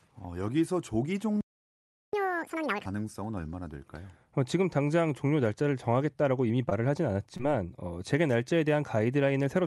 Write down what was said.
어, 여기서 조기 종료 선언이 나올 가능성은 얼마나 될까요? 어, 지금 당장 종료 날짜를 정하겠다라고 이미 말을 하진 않았지만 어, 재개 날짜에 대한 가이드라인을 새로